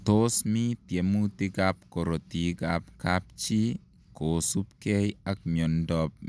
Tos mi tiemutik ap korotik ap kapchii kosuup gei ak miondoop